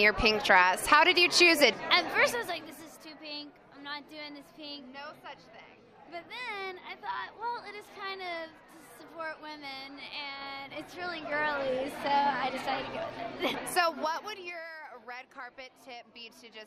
your pink dress. How did you choose it? At first I was like, this is too pink. I'm not doing this pink. No such thing. But then I thought, well, it is kind of to support women and it's really girly, so I decided to go with it. so what would your red carpet tip be to just